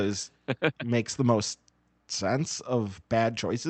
makes the most sense of bad choices.